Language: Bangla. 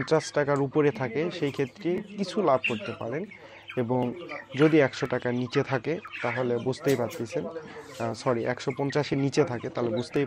পঞ্চাশ টাকার উপরে থাকে সেই ক্ষেত্রে কিছু লাভ করতে পারেন এবং যদি একশো টাকার নিচে থাকে তাহলে বুঝতেই পারতেছেন সরি একশো পঞ্চাশের নিচে থাকে তাহলে বুঝতেই